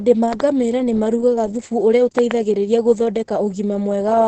ma ngamĩra nĩ marugaga thubu ũrĩa ũteithagĩrĩria gũthondeka ũgima mwega wa